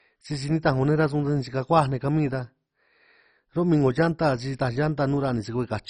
sisi nitaj 'ngo nej rasun ta ni si kakua nej kamin ta, ro'min 'ngo llanta si nitaj llanta nun raj ni si ka'be kache